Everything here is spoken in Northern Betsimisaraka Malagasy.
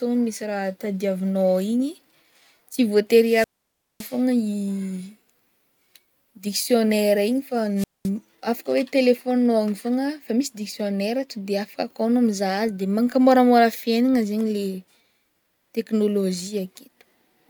fotoagno misy raha tadiavinao igny tsy voatera fogna i diksionera igny fa afaka hoe lefaoninao igny fogna efa misy diksionera to de afaka akao anao mizaha azy de mankamôramôra fiaignana zegny le teknolozia aketo.